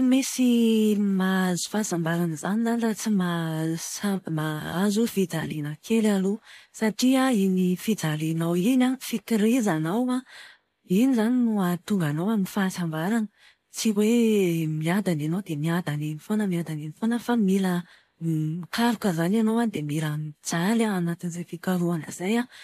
misy mahazo fahasambarana izany izany raha tsy mahasa- mahazo fijaliana kely aloha. Satria iny fijalianao iny an, fikirizanao, iny izany no ahatonga anao amin'ny fahasambarana. Tsy hoe miadana ianao dia miadana eny foana miadana eny foana fa mila mikaroka izany ianao an, dia mila mijaly ao anatin'izay fikarohana izay.